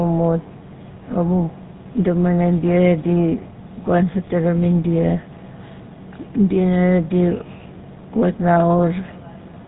mumut amu damanan dia di gon fatalamin dia dia di wat laxur